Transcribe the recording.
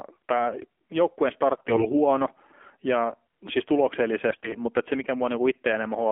tämä joukkueen startti on ollut huono ja siis tuloksellisesti, mutta se mikä mua niinku itse enemmän